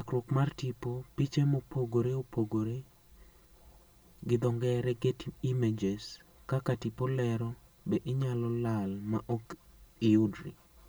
Chakruok mar tipo, piche mopogore opogore(getty images) ,kaka tipo lero, be inyalo lal ma ok iyudri?